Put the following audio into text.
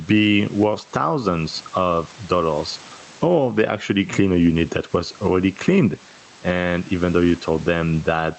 be worth thousands of dollars or they actually clean a unit that was already cleaned and even though you told them that